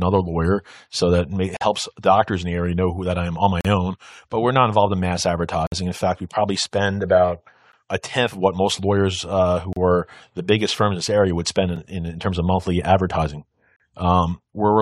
another lawyer, so that may, helps doctors in the area know who that I am on my own. But we're not involved in mass advertising. In fact, we probably spend about a tenth of what most lawyers uh, who are the biggest firms in this area would spend in, in, in terms of monthly advertising um, we're